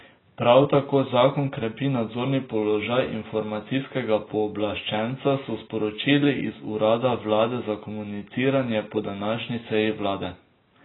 Prav tako zakon krepi nadzorni položaj informacijskega pooblaščenca, so sporočili iz urada vlade za komuniciranje po današnji seji vlade.